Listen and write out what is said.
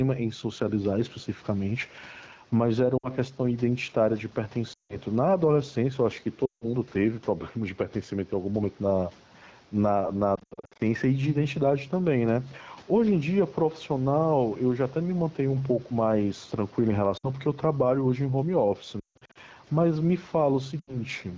em socializar especificamente, mas era questão identitária de pertencimento. Na adolescência, eu acho que todo mundo teve problemas de pertencimento em algum momento na, na adolescência e de identidade também, né? Hoje em dia, profissional, eu já até me mantenho um pouco mais tranquilo em relação, porque eu trabalho hoje em home office, né? Mas me fala o seguinte,